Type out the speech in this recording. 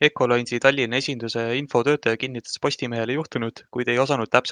Ecolines'i Tallinna esinduse infotöötaja kinnitas Postimehele juhtunut, kuid ei osanud